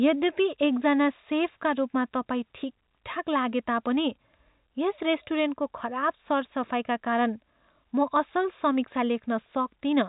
यद्यपि एकजना सेफका रूपमा तपाईँ ठिकठाक लागे तापनि, यस रेस्टुरेन्टको खराब सरसफाइका कारण म असल समीक्षा लेख्न सक्तिनँ।